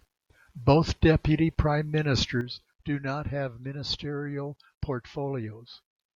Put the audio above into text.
Both Deputy prime ministers do not have ministerial portofolios.